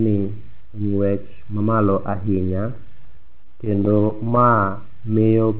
ng'wech mamalo ahinya kendo ma miyo